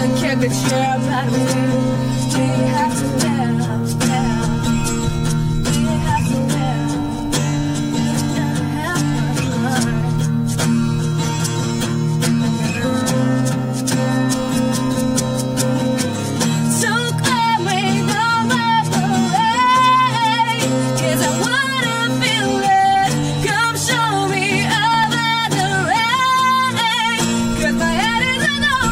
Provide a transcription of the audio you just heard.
caricature of my